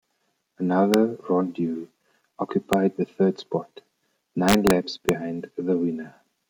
Another Rondeau occupied the third spot, nine laps behind the winner.